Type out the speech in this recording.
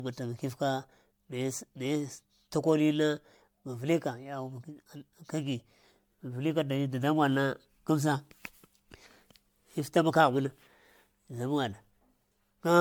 ma tamakifka naye sə təkoɗina ma vilika kəgi ma vilika dadambuwaɗ na gamsa iftamakəgh mana dadambuwaɗ